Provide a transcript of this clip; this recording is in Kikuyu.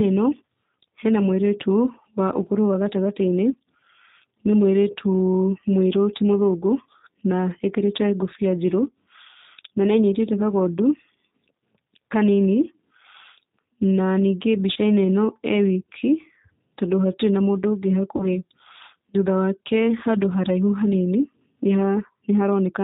ĩno, hena mũirĩtu wa ũkũrũ wa gatagatĩ-inĩ. Nĩ mũirĩtu mũĩrũ, ti mũthũngũ na ekĩrĩte ngũbia njirũ, na nĩanyitĩte kagondu kanini. Na ningĩ mbica-inĩ ĩno e wiki, tondũ hatirĩ na mũndũ ũngĩ hakuhĩ. Thutha wake handũ haraihu hanini, nĩha nĩharonekana